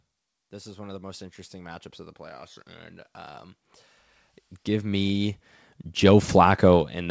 this is one of the most interesting matchups of the playoffs. And um, give me Joe Flacco and